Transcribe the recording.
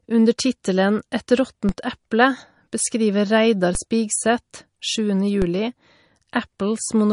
Under tittelen "Et råttent eple" beskriver Reidar Spigseth 7. juli Apples